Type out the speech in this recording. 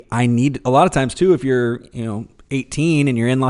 I need a lot of times too. If you're you know 18 and you're in Los